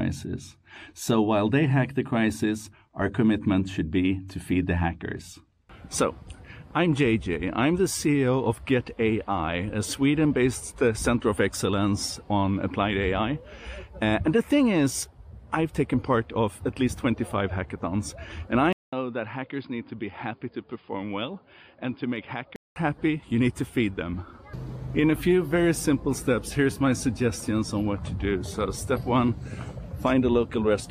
crisis. So while they hack the crisis, our commitment should be to feed the hackers. So, I'm JJ. I'm the CEO of Get AI, a Sweden based uh, center of excellence on applied AI. Uh, and the thing is, I've taken part of at least 25 hackathons and I know that hackers need to be happy to perform well and to make hackers happy you need to feed them. In a few very simple steps here's my suggestions on what to do. So step one find a local restaurant